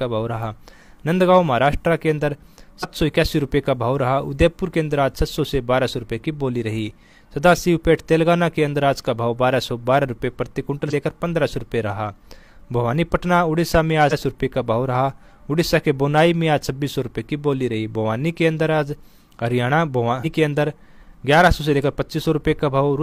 का भाव रहा नंदगांव महाराष्ट्र के अंदर सात सौ इक्यासी रुपये का भाव रहा उदयपुर के अंदर आज छः सौ से बारह सौ रुपये की बोली रही सदाशिवपेट तेलंगाना के अंदर आज का भाव बारह सौ बारह रुपये प्रति कुंटल लेकर पंद्रह सौ रुपये रहा भवानीपटना उड़ीसा में आज सौ रुपये का भाव रहा उड़ीसा के बोनाई में आज छब्बीस सौ रुपये की बोली रही भवानी के अंदर आज हरियाणा भिवानी के अंदर ग्यारह सौ से लेकर पच्चीस सौ रुपये का भाव